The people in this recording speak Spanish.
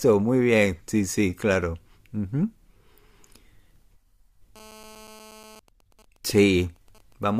muy bien. Sí, sí, claro. Ujú. Sí, vamos